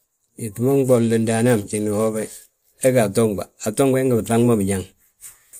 Híŧi ma ngolli ndaani a fnjiŋni foofe, he ga atonɓa, antonɓa he ngi ŧag mo bñaŋ.